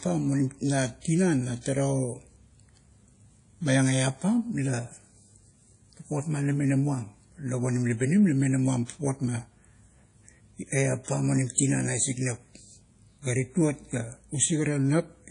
pam onim na tinan na tara o maiang eap pa la, papot ma inaminiap pam onim na tinan na tara o maiang eap pam la, papot ma la menamuam, lop onim libinim menamuam papot ma, eap pam onim tina na isik nap. Ga titot ga, usik ara nap,